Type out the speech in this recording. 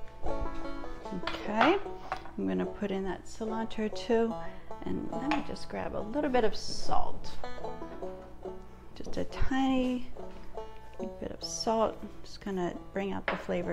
Okay, I'm gonna put in that cilantro too. And let me just grab a little bit of salt. Just a tiny a bit of salt. Just gonna bring out the flavor